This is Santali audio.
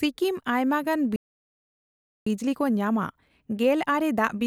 ᱥᱤᱠᱤᱢ ᱟᱭᱢᱟᱜᱟᱱ ᱵᱤᱡᱞᱤ ᱠᱚ ᱧᱟᱢᱟ ᱜᱮᱞ ᱟᱨᱮ ᱫᱟᱜᱵᱤᱡᱞᱤ